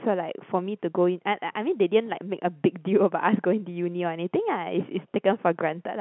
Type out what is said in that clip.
so like for me to go in I I mean they didn't like make a big deal about us going to uni or anything lah it's it's taken for granted